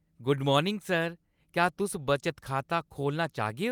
Good morning sir! क्या तुस बचत खाता खोह्‌लना चाह्‌गेओ?